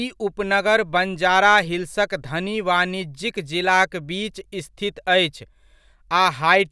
ई उपनगर बञ्जारा हिल्सक धनी वाणिज्यिक जिलाक बीच स्थित अछि आ हाइटेक